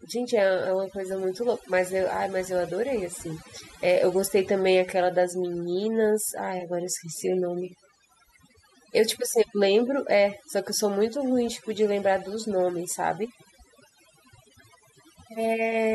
gente, é, é uma coisa muito louca, mas eu, ai, mas eu adorei, assim. É, eu gostei também aquela das meninas, ai, agora eu esqueci o nome. Eu, tipo assim, eu lembro, é, só que eu sou muito ruim, tipo, de lembrar dos nomes, sabe? É,